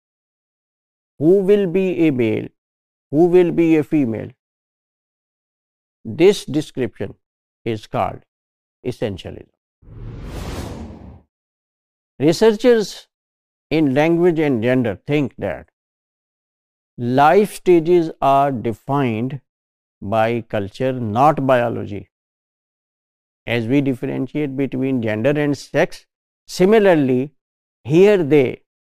who will be a male, who will be a female. This description is called essentialism. Researchers in language and gender think that life stages are defined by culture, not biology. As we differentiate between gender and sex, similarly, here they